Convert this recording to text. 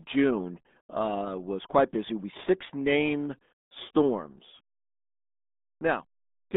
June uh, was quite busy. We six name storms. Now,